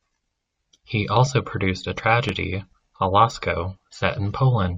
He also produced a tragedy, "Alasco", set in Poland.